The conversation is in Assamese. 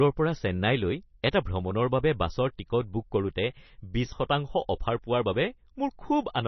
পৰা চেন্নাইলৈ এটা ভ্ৰমণৰ বাবে বাছৰ টিকট বুক কৰোঁতে বিশ শতাংশ অফাৰ পোৱাৰ বাবে মোৰ খুব